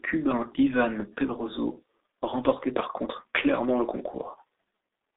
Cubain Iván Pedroso remportait par contre clairement le concours.